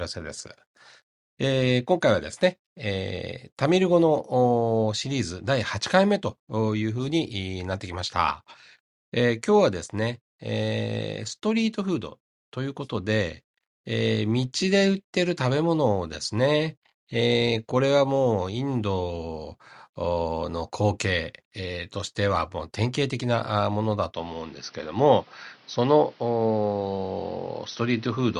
瀬です。えー、今回はですね、えー、タミル語のシリーズ第8回目というふうになってきました。えー、今日はですね、えー、ストリートフードということで、えー、道で売ってる食べ物をですね、えー、これはもうインドの光景、えー、としてはもう典型的なものだと思うんですけれども、そのストリートフード